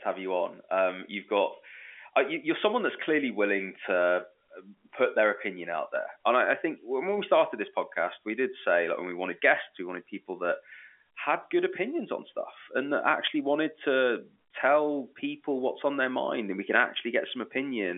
to have you on. Um, you've got uh, you, are someone that's clearly willing to um, put their opinion out there. And I, I, think when we started this podcast, we did say like when we wanted guests, we wanted people that had good opinions on stuff and that actually wanted to tell people what's on their mind and we can actually get some opinion